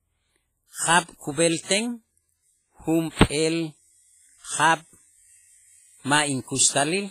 jaab' kub'el ten junp'eel jaab' ma' inkuxtalil